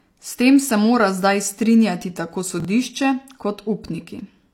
S tem se mora zdaj strinjati tako sodišče kot upniki.